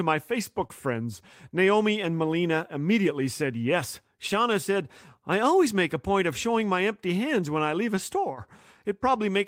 my Facebook friends. Naomi and Melina immediately said yes. Shauna said, I always make a point of showing my empty hands when I leave a store. It probably makes